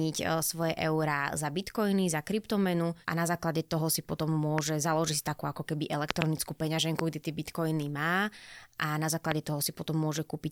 e, svoje eurá za bitcoiny, za kryptomenu a na základe toho si potom môže založiť takú ako keby elektronickú peňaženku, kde tie bitcoiny má a na základe toho si potom môže kúpiť